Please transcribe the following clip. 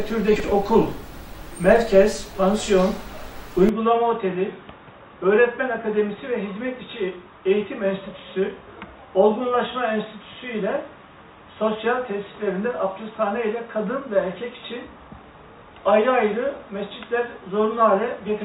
türdeki okul, merkez, pansiyon, uygulama oteli, öğretmen akademisi ve hizmet içi eğitim enstitüsü Olgunlaşma Enstitüsü ile sosyal tesislerinde abdesthane ile kadın ve erkek için ayrı ayrı mescitler zorunlu hale